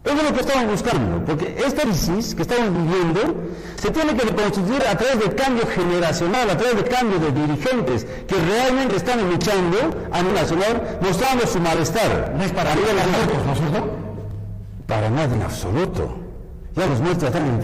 Eso es lo que estaban buscando, porque esta crisis que estamos viviendo se tiene que reconstruir a través del cambio generacional, a través de cambio de dirigentes que realmente están luchando a nivel nacional, mostrando su malestar. No es para nosotros, ¿no es cierto? Para nada en absoluto. Ya los muestra están